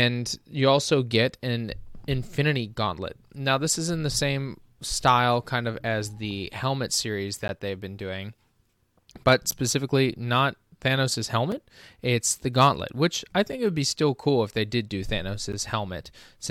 And you also get an Infinity Gauntlet. Now, this is in the same style kind of as the helmet series that they've been doing, but specifically not Thanos' helmet. It's the gauntlet, which I think it would be still cool if they did do Thanos' helmet,